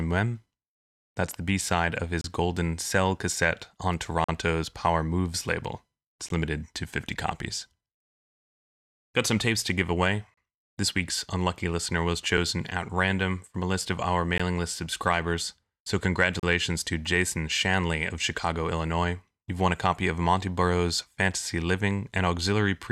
Mem that's the B side of his Golden Cell cassette on Toronto's Power Moves label. It's limited to 50 copies. Got some tapes to give away. This week's unlucky listener was chosen at random from a list of our mailing list subscribers. So, congratulations to Jason Shanley of Chicago, Illinois. You've won a copy of Monty Burroughs' Fantasy Living and Auxiliary